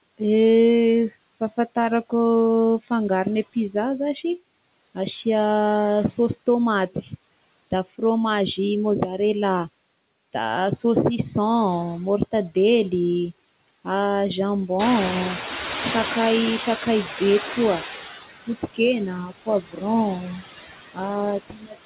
Fahafatarako ôh fangarogne pizza za si, asia sôsy tômaty, da frômazy mozarella, da saussison, môrtadely, jabon, sakay sakay be toa, poti-kegna, poivron, tamatesy